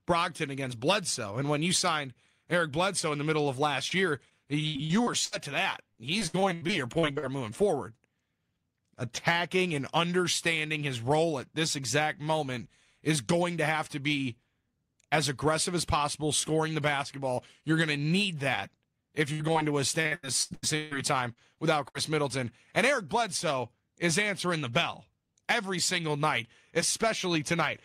Brogdon against Bledsoe. And when you signed Eric Bledsoe in the middle of last year, you were set to that. He's going to be your point guard moving forward. Attacking and understanding his role at this exact moment is going to have to be as aggressive as possible, scoring the basketball. You're going to need that if you're going to withstand this this injury time without Khris Middleton. And Eric Bledsoe is answering the bell every single night, especially tonight.